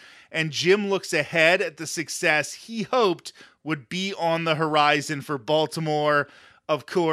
and Jim looks ahead at the success he hoped would be on the horizon for Baltimore. Of